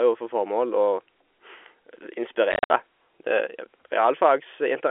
jo for formål å inspirere realfagsinteresse